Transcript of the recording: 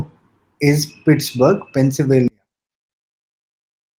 is Pittsburgh, Pennsylvania.